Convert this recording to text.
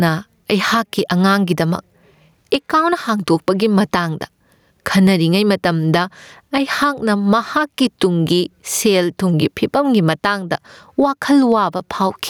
ꯑꯩꯍꯥꯛꯀꯤ ꯑꯉꯥꯡꯒꯤꯗꯃꯛ ꯑꯦꯀꯥꯎꯟꯠ ꯍꯥꯡꯗꯣꯛꯄꯒꯤ ꯃꯇꯥꯡꯗ ꯈꯟꯅꯔꯤꯉꯩ ꯃꯇꯝꯗ, ꯑꯩꯍꯥꯛꯅ ꯃꯍꯥꯛꯀꯤ ꯇꯨꯡꯒꯤ ꯁꯦꯜ ꯊꯨꯝꯒꯤ ꯐꯤꯚꯝꯒꯤ ꯃꯇꯥꯡꯗ ꯋꯥꯈꯜ ꯋꯥꯕ ꯐꯥꯎꯈꯤ꯫